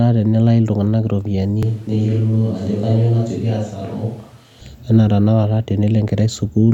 tenelai iltung'anak iropiyiani neyiolo ajo kanyio nasioki asaru enaa tenakata tenelo enkerai sukuul